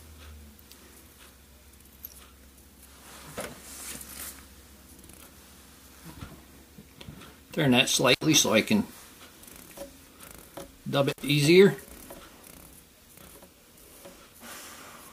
turn that slightly so I can dub easier.